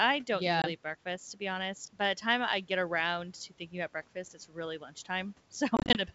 I don't yeah. usually eat breakfast, to be honest. By the time I get around to thinking about breakfast, it's really lunchtime. So I end up